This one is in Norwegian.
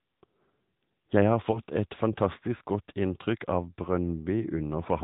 Jeg har fått et fantastisk godt inntrykk av Brøndby under